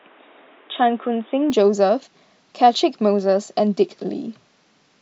Chan Khun Sing Joseph Catchick Moses and Dick Lee